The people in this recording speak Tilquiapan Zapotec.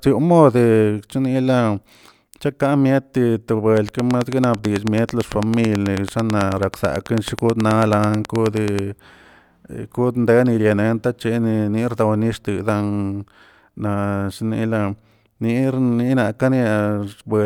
mode egchonilaw chaka mieti to buelkema nedganadill lo famil sana raksake shgodnale gode god denet enterenteene nerdo nixtadan naꞌ shnelan nierninaꞌ nia